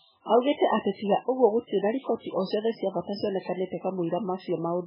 Augite ati tiga ũgũo gũtĩrĩ na riboti o ciothe cia bata cionekanite kamwira macio maundu